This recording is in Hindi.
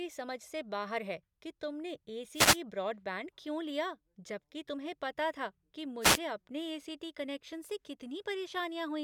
समझ से बाहर है कि तुमने ए. सी. टी. ब्रॉडबैंड क्यों लिया जब कि तुम्हें पता था कि मुझे अपने ए. सी. टी. कनेक्शन से कितनी परेशानियाँ हुई